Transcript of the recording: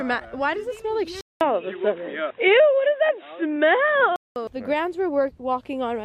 dramatic. Why does it smell like shit all of a sudden? Ew, what is that smell? The grounds we're work walking on